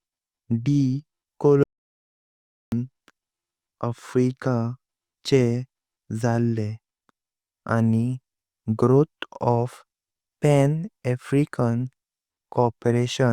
decolonisation Africa चे झाले आनी growth of pan African cooperation